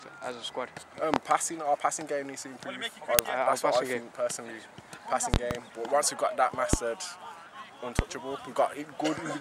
as a squad? Um, passing. Our passing game needs to improve. Uh, our passing game. personally passing game. But once we've got that mastered, untouchable. We've got good